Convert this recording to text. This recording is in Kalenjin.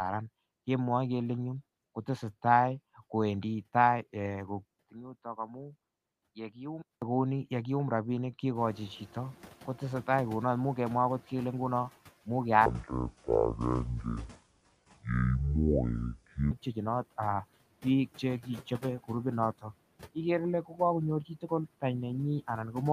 kemwae kele en yu kotesetai kwendi tai amuun yekiumge kouni yekikochi chito kotesetai kounon amuun kial teta agenge kemwae kechechinaat ichabe kurupit noto ikere Ile kakonyor chichi ko tany nenyin anan ko